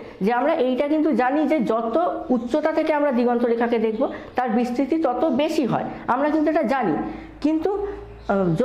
যে আমরা এইটা কিন্তু জানি যে যত উচ্চতা থেকে আমরা দিগন্ত রেখাকে দেখব তার বিস্তৃতি তত বেশি হয় আমরা কিন্তু এটা জানি কিন্তু